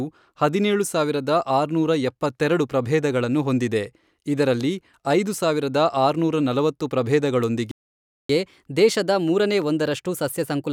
ಹದಿನೇಳು ಸಾವಿರದ ಆರುನೂರ ಎಪ್ಪತ್ತೆರಡು ಪ್ರಭೇದಗಳನ್ನು ಹೊಂದಿದೆ ಇದರಲ್ಲಿ ಐದು ಸಾವಿರದ ಆರುನೂರ ನಲವತ್ತು ಪ್ರಭೇದಗಳೊಂದಿಗೆ ದೇಶದ ಮೂರನೇ ಒಂದರಷ್ಟು ಸಸ್ಯಸಂಕುಲವನ್ನು